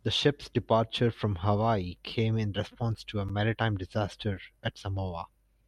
The ship's departure from Hawaii came in response to a maritime disaster at Samoa.